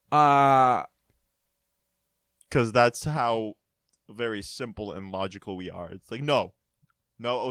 Uh. Because that's how very simple and logical we are. It's like, no. No, Oh,